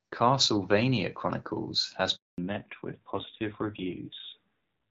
"Castlevania Chronicles" has been met with positive reviews.